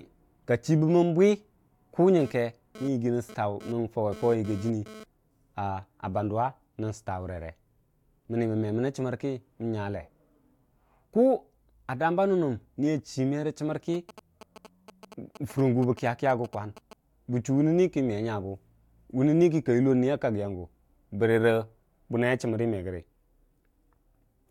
ka chibəmmən bwi nən yigi nən fauwe fauwe yagii jənni a banduwa nən stawa wure mənni mən me məni chəmər kə bən nyalce ku a damba nənnəm ni a chii merə chəmər ka fərri bə kəyakəya gu kwan bəwuni ni kə kəyakəya gu kwan bəwun ni kə me nyagu wunni ni kə ka yullo nəya kaggi angu bərə re bunnaiya chəmərə me gəri